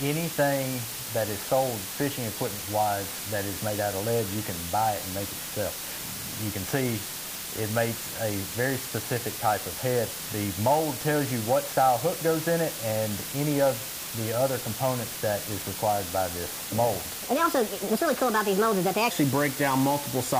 anything that is sold fishing equipment wise that is made out of lead, you can buy it and make it yourself. You can see it makes a very specific type of head. The mold tells you what style hook goes in it and any of the other components that is required by this mold. And they also, what's really cool about these molds is that they actually break down multiple